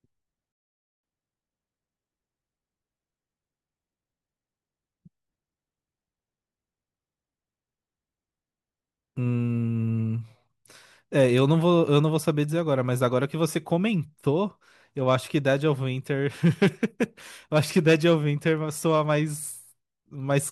Hum, é, eu não vou, eu não vou saber dizer agora, mas agora que você comentou, eu acho que Dead of Winter, eu acho que Dead of Winter soa mais, mais